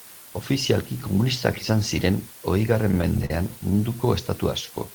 Ofizialki komunistak izan ziren, hogeigarren mendean, munduko estatu asko.